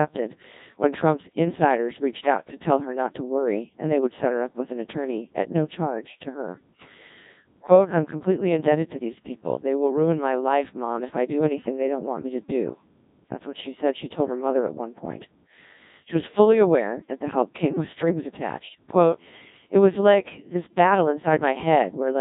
accepted when Trump's insiders reached out to tell her not to worry and they would set her up with an attorney at no charge to her. Quote, I'm completely indebted to these people. They will ruin my life, Mom, if I do anything they don't want me to do. That's what she said she told her mother at one point. She was fully aware that the help came with strings attached. Quote, it was like this battle inside my head where